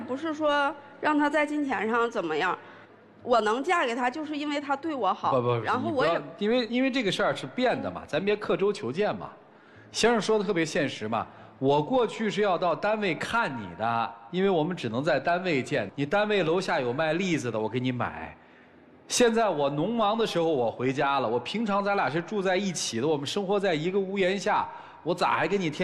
不是说让他在金钱上怎么样，我能嫁给他就是因为他对我好，不不，然后我也因为因为这个事儿是变的嘛，咱别刻舟求剑嘛，先生说的特别现实嘛。我过去是要到单位看你的，因为我们只能在单位见。你单位楼下有卖栗子的，我给你买。现在我农忙的时候我回家了，我平常咱俩是住在一起的，我们生活在一个屋檐下，我咋还给你天